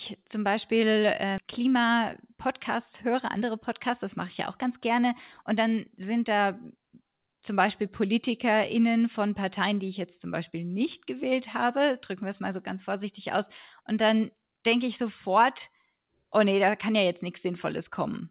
zum Beispiel ähm, Klima-Podcasts höre, andere Podcasts, das mache ich ja auch ganz gerne, und dann sind da zum Beispiel PolitikerInnen von Parteien, die ich jetzt zum Beispiel nicht gewählt habe, drücken wir es mal so ganz vorsichtig aus, und dann denke ich sofort, oh nee, da kann ja jetzt nichts Sinnvolles kommen.